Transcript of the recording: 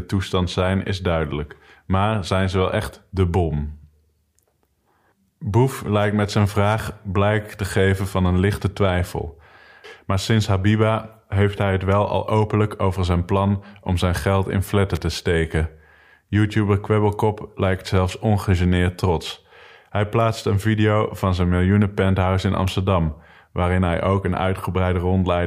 toestand zijn, is duidelijk. Maar zijn ze wel echt de bom? Boef lijkt met zijn vraag blijk te geven van een lichte twijfel. Maar sinds Habiba heeft hij het wel al openlijk over zijn plan om zijn geld in flatten te steken. YouTuber Kwebbelkop lijkt zelfs ongegeneerd trots. Hij plaatst een video van zijn miljoenen penthouse in Amsterdam, waarin hij ook een uitgebreide rondleiding